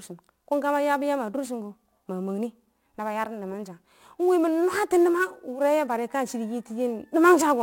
dʊrshɪn kʊn kɔ ma yabɔ yaam a dʊrshɪn, kɔn ma mangnɪ nama nwadɔ nɪmasha ɪng wɪ mɪ nwatɔ nɪman wʊrɛ yɛ barɛ, kadɪ yɛ tɔ nɪmansha kɔ